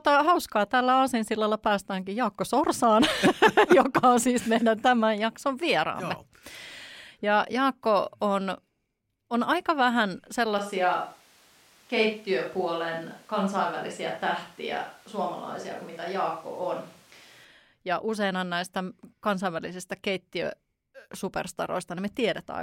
Tota, hauskaa tällä aasinsillalla päästäänkin Jaakko Sorsaan, joka on siis meidän tämän jakson vieraamme. Joo. Ja Jaakko on, on aika vähän sellaisia keittiöpuolen kansainvälisiä tähtiä suomalaisia kuin mitä Jaakko on. Ja useinhan näistä kansainvälisistä keittiösuperstaroista niin me tiedetään